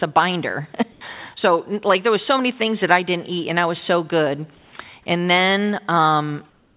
a binder. so, like, there was so many things that I didn't eat, and I was so good. And then um,